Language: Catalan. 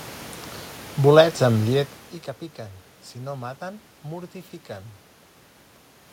Bolets amb llet i que piquen, si no maten, mortifiquen.